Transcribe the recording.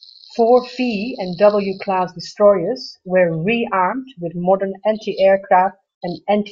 Four V and W-class destroyers were re-armed with modern anti-aircraft and